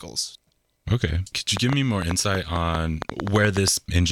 cycles. Okay. Could you give me more insight on where this engine